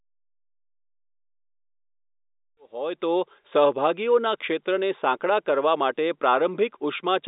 એક સાથે દોડવા માટે ઘણા બધા લોકો હોય તો, સહભાગીઓના ક્ષેત્રને સાંકડા કરવા માટે પ્રારંભિક ઉષ્મા